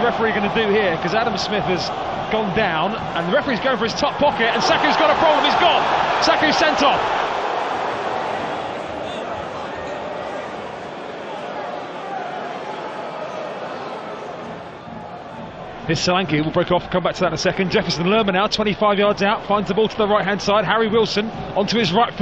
referee going to do here? Because Adam Smith has gone down and the referee's going for his top pocket and Sakho's got a problem, he's gone. Sakho's sent off. Here's Solanke, will break off, come back to that in a second. Jefferson Lerma now, 25 yards out, finds the ball to the right-hand side. Harry Wilson onto his right